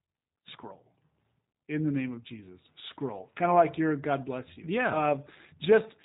Scroll. In the name of Jesus. Scroll. Kind of like your God bless you. Yeah. Of just